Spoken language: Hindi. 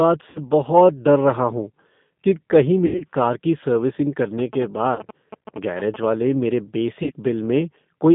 बात से बहुत डर रहा हूँ कि कहीं मेरी कार की सर्विसिंग करने के बाद गैरेज वाले मेरे बेसिक बिल में कोई